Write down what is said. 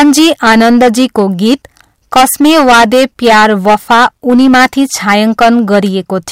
आनन्दजीको गीत 'कस्मे वादे प्यार वफा' उनीमाथि छायाङ्कन गरिएको